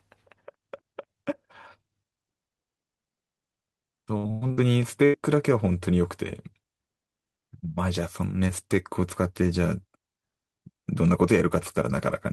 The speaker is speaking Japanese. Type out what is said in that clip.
そう、本当にスペックだけは本当に良くて。まあじゃあそのね、スペックを使ってじゃあどんなことやるかっつったらなかなか